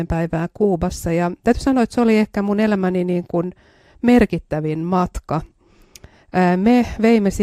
päivää Kuubassa ja täytyy sanoa, että se oli ehkä mun elämäni niin kuin merkittävin matka. Me veimme